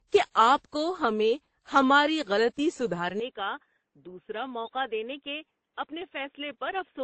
کہ آپ کو ہمیں ہماری غلطی سدھارنے کا دوسرا موقع دینے کے اپنے فیصلے پر افسوس